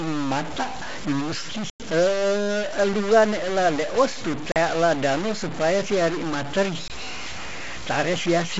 mata imusti eluane lale ostu tea ladano supaya siari materi tare sia